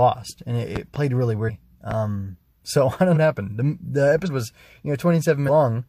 lost, and it, it, played really weird me. Um, so I don't happened. The, the episode was, you know, 27 long